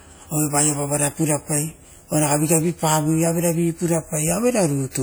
Oire vaiava varavi purapai ora gavigavi pavo oaravu purapai aueru nitu